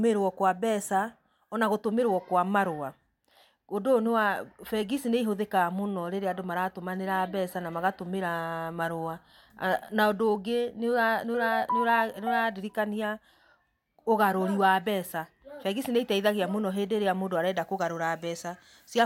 kwa mbeca, na gũtũmĩrwo kwa marũa. Ũndũ ũyũ nĩ wa, bengi ici nĩ ihũthikaga mũno rĩrĩa andũ maratũmanĩra mbeca na magatũmanĩra marua. Na ũndũ ũngĩ nĩũrandirikania ũgarũri wa mbeca. Bengi ici nĩ iteithagia mũno hĩndĩ ĩrĩa mũndũ areda kũgarũra mbeca cia